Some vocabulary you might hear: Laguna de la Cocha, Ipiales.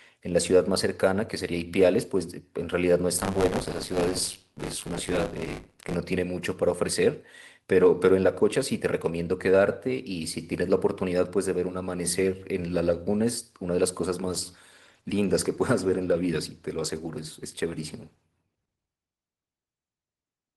en la ciudad más cercana, que sería Ipiales, pues de- en realidad no es tan buena, o sea, esa ciudad es, es una ciudad eh, que no tiene mucho para ofrecer, pero, pero en La Cocha sí te recomiendo quedarte y si tienes la oportunidad pues de ver un amanecer en la laguna es una de las cosas más lindas que puedas ver en la vida, sí, te lo aseguro, es, es chéverísimo.